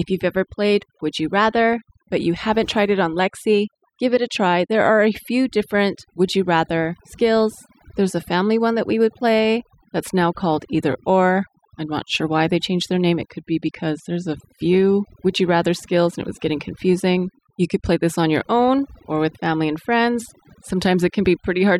If you've ever played Would You Rather, but you haven't tried it on Lexi, give it a try. There are a few different Would You Rather skills. There's a family one that we would play that's now called Either Or. I'm not sure why they changed their name. It could be because there's a few Would You Rather skills and it was getting confusing. You could play this on your own or with family and friends. Sometimes it can be pretty hard